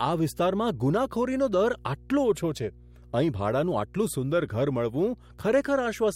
આ વિસ્તારમાં ગુનાખોરીનો દર આટલો ઓછો છે! અહીં ભાડાનું આટલું સુંદર ઘર મળવું ખરેખર